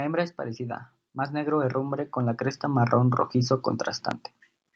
hembra es parecida, más negro herrumbre con la cresta marrón rojizo contrastante.